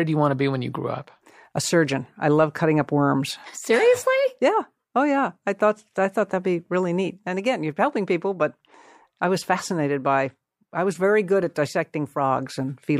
did you want to be when you grew up? A surgeon. I love cutting up worms. Seriously? yeah. Oh, yeah. I thought I thought that'd be really neat. And again, you're helping people, but I was fascinated by. I was very good at dissecting frogs and fetal